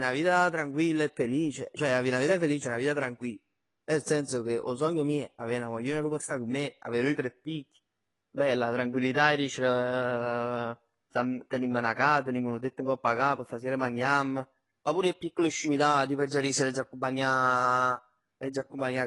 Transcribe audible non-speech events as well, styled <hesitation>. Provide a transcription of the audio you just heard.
'na vita tranquilla e felice. Ceh avè 'na vita felice è 'na vita tranquilla. Nel senso che 'o sogno mio è avè che vò stà cu me, avè duje o tre figli. Bell 'a tranquillità 'e dicere <hesitation> stamm metten 'e man 'a capa, tenimm nu tetto ngopp 'a capa, stasera magnamm. Ma pure 'e piccole scimità, ch' t'aggia dicere. Aggia accumpagnà, <hesitation> aggia accumpagnà